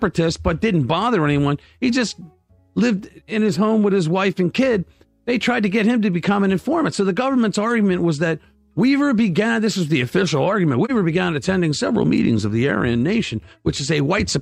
separatist but didn't bother anyone? He just lived in his home with his wife and kid. They tried to get him to become an informant. So the government's argument was that Weaver began, this is the official argument, Weaver began attending several meetings of the Aryan Nation, which is a white